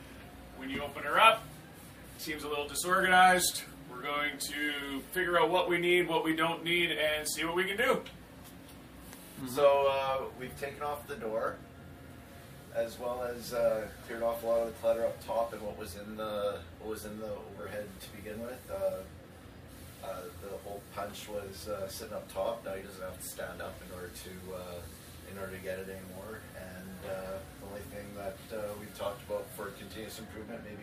When you open her up, seems a little disorganized. We're going to figure out what we need, what we don't need, and see what we can do. Mm-hmm. So uh, we've taken off the door, as well as uh, cleared off a lot of the clutter up top and what was in the what was in the overhead to begin with. Uh, uh the hole punch was uh, sitting up top. Now he doesn't have to stand up and go to uh, in order to get it anymore. And uh, the only thing that uh, we've talked about for continuous improvement maybe